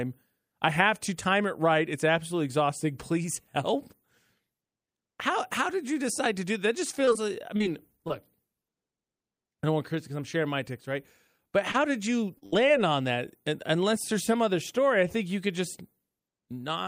I have to time it right. It's absolutely exhausting. Please help. How how did you decide to do that? Just feels like, I mean, look. I don't want Chris because I'm sharing my ticks, right? But how did you land on that? And unless there's some other story, I think you could just not